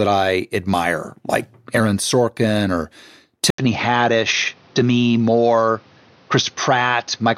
that I admire, like Aaron Sorkin or Tiffany Haddish, Demi Moore, Chris Pratt, Michael